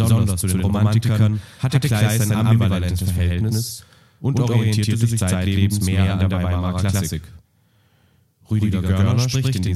Besonders zu den Romantikern hatte Kleist ein ambivalentes Verhältnis und orientierte sich zeitlebens mehr an der Weimarer Klassik. Rüdiger Görner spricht in